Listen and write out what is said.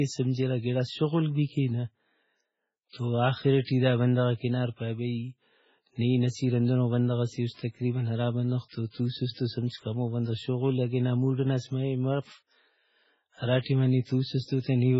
سمجھرہ گڑاس شغل بھی کینہ تو آخر ٹی دا بندغاک ہنار پائے بھئی نی نصیر ہندنو بندغ سے اُس تقریباً ہرا بندغ تو تُوسس تو سمجھکہ ہمو بندغ شغل اگہ نا موڈئناس مرے مف ہراٹائما نی توسس تو تہ نی